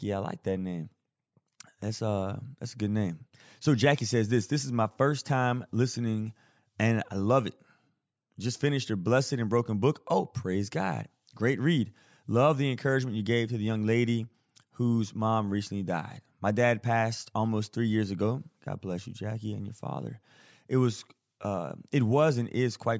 I like that name. That's uh that's a good name. So Jackie says this, this is my first time listening and I love it. Just finished your blessed and broken book. Oh, praise God. Great read. Love the encouragement you gave to the young lady whose mom recently died. My dad passed almost 3 years ago. God bless you, Jackie, and your father. It was uh, it was and is quite